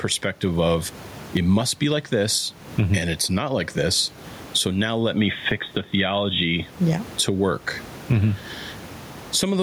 perspective of it must be like this mm-hmm. and it's not like this. So now let me fix the theology yeah. to work. Mm-hmm. Some of